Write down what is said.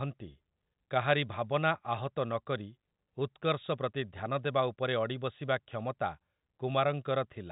କହନ୍ତି, କାହାରି ଭାବନା ଆହତ ନକରି ଉତ୍କର୍ଷ ପ୍ରତି ଧ୍ୟାନ ଦେବା ଉପରେ ଅଡ଼ିବସିବା କ୍ଷମତା କୁମାରଙ୍କର ଥିଲା